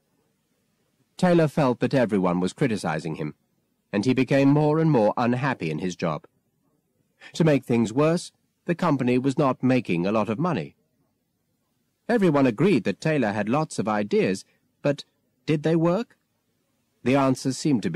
Taylor felt that everyone was criticizing him, and he became more and more unhappy in his job. To make things worse, the company was not making a lot of money. Everyone agreed that Taylor had lots of ideas, but did they work? The answer seemed to